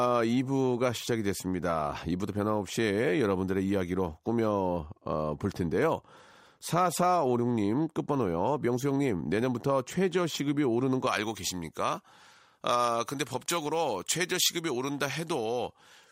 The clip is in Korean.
아, 2부가 시작이 됐습니다. 2부도 변함없이 여러분들의 이야기로 꾸며 어, 볼 텐데요. 4456님 끝번호요. 명수 형님 내년부터 최저 시급이 오르는 거 알고 계십니까? 아, 근데 법적으로 최저 시급이 오른다 해도